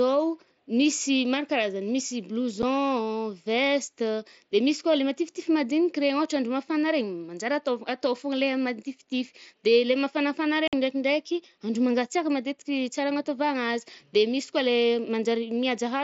zaoo, misy i maro karazany. Misy i blouson, veste, de misy koà le matifitify madiniky re. Ohatra andro mafana regny, manjary atôvogno atô fôgna le matifitify. De le mafanafana regny ndrekindraiky i, andro mangatsiàka matetiky tsara anatôvagna azy. De misy koà le manjary miajahaja